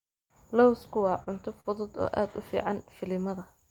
Lawsku waa cunto fudud oo aad u fiican filimada.